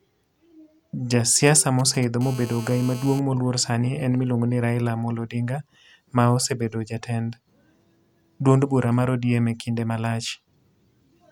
ja siasa moseidho ma obedo ogai maduong' sani en miluongoni Raila Amollo Odinga, ma osebedo jatend duond bura mar ODM e kinde malach .